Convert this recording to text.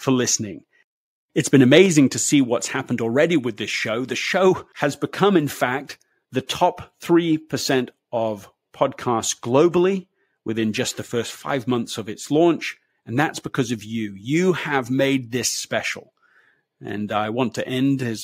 for listening. It's been amazing to see what's happened already with this show. The show has become, in fact, the top 3% of podcasts globally within just the first five months of its launch. And that's because of you. You have made this special. And I want to end, as